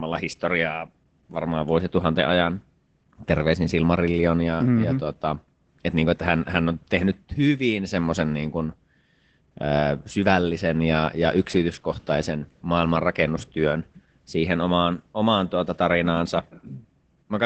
historiaa varmaan vuosituhanten ajan. Terveisin Silmarillion ja, mm-hmm. ja tuota, et niinku, että hän, hän on tehnyt hyvin semmoisen niinku, syvällisen ja, ja yksityiskohtaisen maailmanrakennustyön siihen omaan, omaan tuota tarinaansa Mä